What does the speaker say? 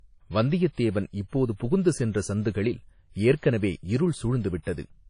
வந்தியத்தேவன் இப்போது புகுந்து சென்ற சந்துகளில் ஏற்கனவே இருள் சூழ்ந்துவிட்டது.